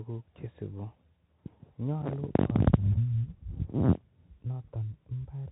tuguk Che isibu,,nyolu atindoi noton imbaret